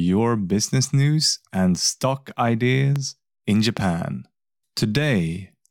your business news and stock ideas in Japan. Today,